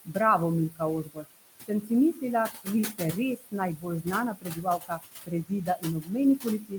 Bravo, Milka Ožbolt, sem si mislila, vi ste res najbolj znana prebivalka Prezida in obmejni policisti